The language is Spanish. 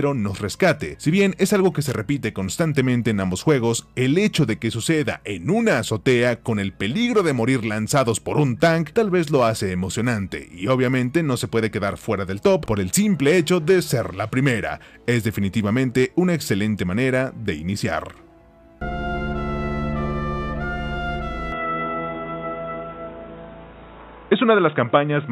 nos rescate. Si bien es algo que se repite constantemente en ambos juegos, el hecho de que suceda en una azotea con el peligro de morir lanzados por un tank tal vez lo hace emocionante y obviamente no se puede quedar fuera del top por el simple hecho de ser la primera. Es definitivamente una excelente manera de iniciar. Es una de las campañas